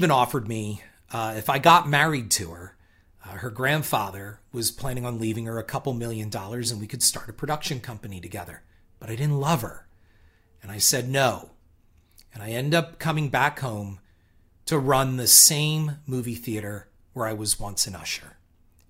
even offered me, uh, if I got married to her, uh, her grandfather was planning on leaving her a couple million dollars and we could start a production company together. But I didn't love her. And I said no. And I end up coming back home to run the same movie theater where I was once an usher.